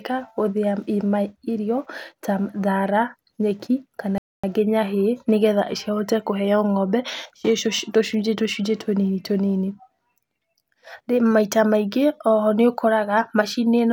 gũthĩa irio ta thaara, nyeki kana nginya hay nĩgetha cihote kũheo ng'ombe, irio icio ci tũcunjĩ tũcunjĩ tũnini tũnini. Rĩu maita maingĩ oho nĩ ũkoraga macini ĩno